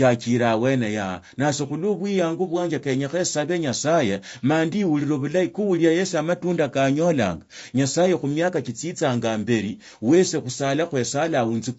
uchakira abwene yaha, nasi khulwa bwayangu bwanje kanyekha sane nyasaye mandihurila bulahi kuulia yasi amatunda kaanyolanga nyasaye khumala tsitsitsanga ambeli wisi khusale khwa tsalanga